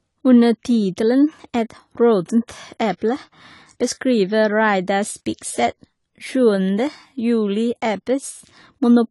Under tittelen «Et råttent eple» beskriver Reidar Spigseth 7. juli Apples